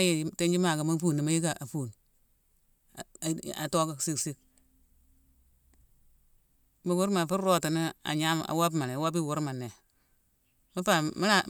yeye tin njima maakama nfuni, mu yick afune, a-a-a tocké sick-sick. Beukkeurma afu rotini a-gna, awobma, iwobe iwurma né. Mufa-mula-a-a,